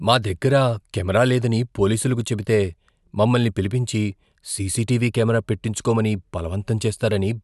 మా దగ్గర కెమెరా లేదని పోలీసులకు చెబితే మమ్మల్ని పిలిపించి సీసీటీవీ కెమెరా పెట్టించుకోమని బలవంతం చేస్తారని